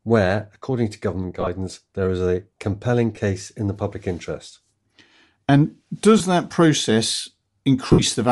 where, according to government guidance, there is a compelling case in the public interest. And does that process increase the